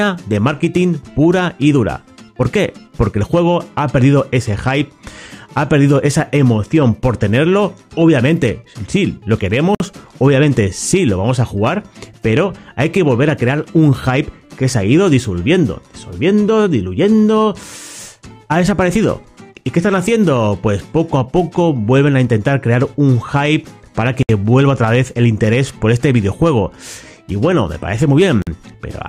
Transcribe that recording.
de marketing pura y dura. ¿Por qué? Porque el juego ha perdido ese hype ha perdido esa emoción por tenerlo. Obviamente, sí, lo queremos, obviamente sí lo vamos a jugar, pero hay que volver a crear un hype que se ha ido disolviendo, disolviendo, diluyendo. Ha desaparecido. ¿Y qué están haciendo? Pues poco a poco vuelven a intentar crear un hype para que vuelva otra vez el interés por este videojuego. Y bueno, me parece muy bien, pero